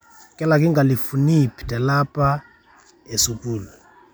kelaki ropiyani nkalifuni iip tele apa e sukuul